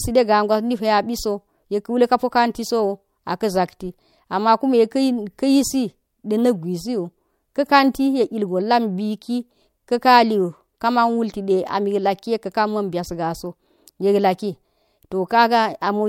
de ngagwasa ni inwabiso yak ka̱ wu le ka po kan ti so we aka zak ti ka̱ yisi de nak gwisi wo ka̱ kanti yek ilgon lak mbiki kama wutidde amik laki yek ka kan mbas ga so, yek cak